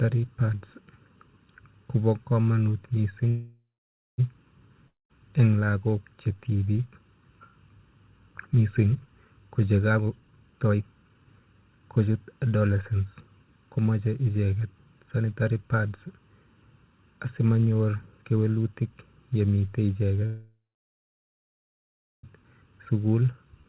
pads kopo komonut mising eng lakok che tipik mising ko chekakotoi kochut adolescent komochei icheket sanitary pads asimanyor kewelutik yemitei icheket sukul